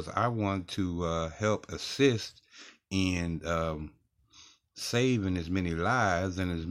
I want to uh, help assist in um, saving as many lives and as